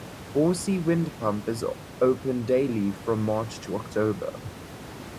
Horsey Windpump is open daily from March to October.